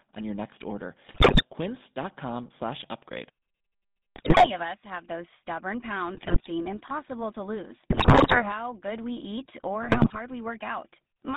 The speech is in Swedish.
on your next order. That's quince.com slash upgrade. Many of us have those stubborn pounds that seem impossible to lose, no matter how good we eat or how hard we work out. My